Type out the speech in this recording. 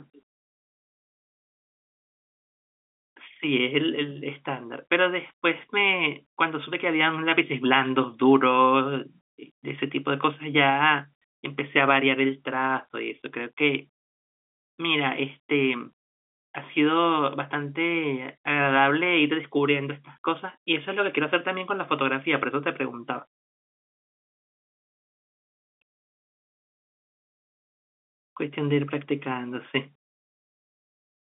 Sí, es el, el estándar. Pero después me, cuando supe que habían lápices blandos, duros, de ese tipo de cosas, ya empecé a variar el trazo y eso. Creo que, mira, este... Ha sido bastante agradable ir descubriendo estas cosas y eso es lo que quiero hacer también con la fotografía, por eso te preguntaba. Cuestión de ir practicando, sí.